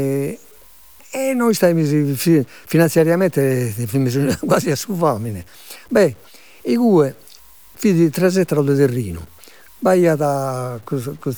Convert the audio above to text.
no istaimus fi- finanziariamente fimus quasi a su famine, beh, igue fit tres ettaros de terrinu, b'aiat cus-